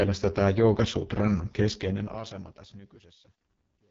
mielestä tämä joogasutran keskeinen asema tässä nykyisessä joogailmiössä,